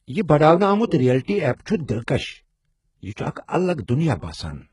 یہ بڈاونہٕ آمُت ریئلٹی ایپ چُھ دلکش۔ یہ چُھ اکھ الگ دُنیاہ باسان ۔